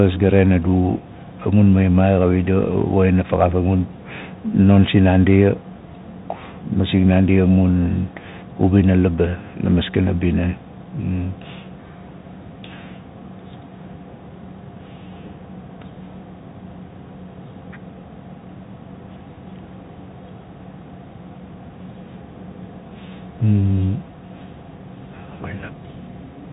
ga raain a du a mun maimai xawit di a- a- woxin a vakaaav a mun non sinaandi masing naandi a mun u bina laba la maskana bina(hesiation)